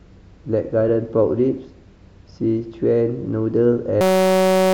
Blackcurrant Pork Ribs Szechuan Noodle and